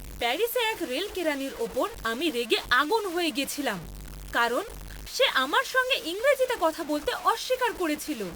প্যারিসে এক রেল কেরানির উপর আমি রেগে আগুন হয়ে গেছিলাম কারণ সে আমার সঙ্গে ইংরেজিতে কথা বলতে অস্বীকার করেছিল।